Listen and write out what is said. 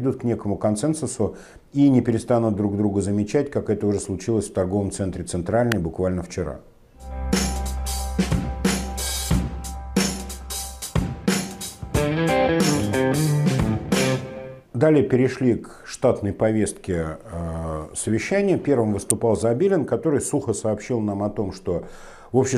придут к некому консенсусу и не перестанут друг друга замечать, как это уже случилось в торговом центре «Центральный» буквально вчера. Далее перешли к штатной повестке э, совещания. Первым выступал Забелин, который сухо сообщил нам о том, что в общей